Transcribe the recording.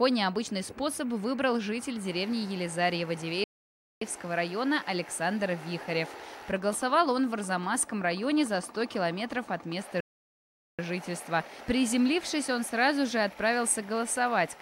необычный способ выбрал житель деревни Елизарьево-Дивеевского района Александр Вихарев. Проголосовал он в Арзамасском районе за 100 километров от места жительства. Приземлившись, он сразу же отправился голосовать. К